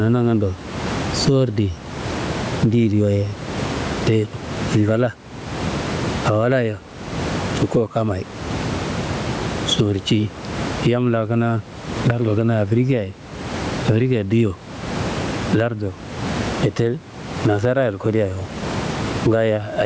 anangando sowur di, ndediyiwa ti(inetelligible) awolayiya cuko kamayi sowurci. Yam la kanaa lartu kanaa afrikiayi duyo lartu fite nasarayero kode ngaayo